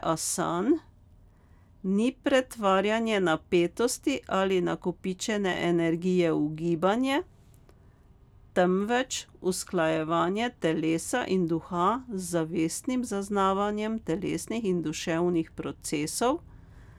asan ni pretvarjanje napetosti ali nakopičene energije v gibanje, temveč usklajevanje telesa in duha z zavestnim zaznavanjem telesnih in duševnih procesov,